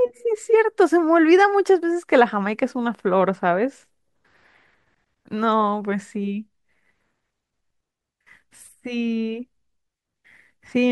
sí es cierto, se me olvida muchas veces que la Jamaica es una flor, ¿sabes? No, pues sí. Sí, sí,